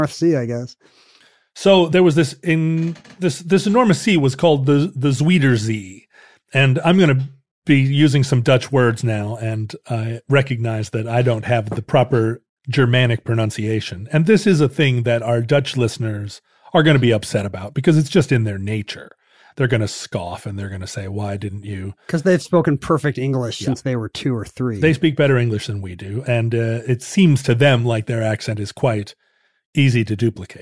North Sea, I guess. So there was this in this this enormous sea was called the the Zuiderzee, and I'm going to be using some Dutch words now, and I recognize that I don't have the proper Germanic pronunciation. And this is a thing that our Dutch listeners are going to be upset about because it's just in their nature. They're going to scoff and they're going to say, Why didn't you? Because they've spoken perfect English yeah. since they were two or three. They speak better English than we do. And uh, it seems to them like their accent is quite easy to duplicate.